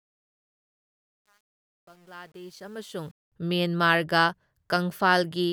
ꯅꯦꯄꯥꯜ, ꯄꯥꯀꯤꯁꯇꯥꯟ, ꯕꯪꯒ꯭ꯂꯥꯗꯦꯁ ꯑꯃꯁꯨꯡ ꯃ꯭ꯌꯥꯟꯃꯥꯔꯒ ꯀꯪꯐꯥꯜꯒꯤ